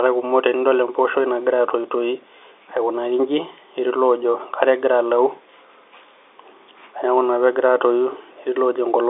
tenidol empooshoi nagira atoitoyu aikunakino inji netii loojo enkare egira alau neeku ina pee egira atoyu netii loojo enkolong